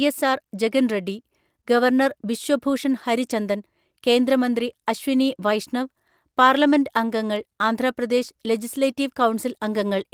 S R Jagan Reddy, governor Biswa Bhushan Harichandan, കേന്ദ്രമന്ത്രി Ashwini Vaishnaw, parliament അംഗങ്ങൾ, Andhra Pradesh legislative council അംഗങ്ങൾ